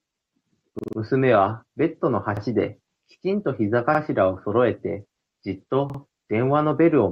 娘は、ベッドの端で、きちんと膝頭をそろえて、じっと、電話のベルを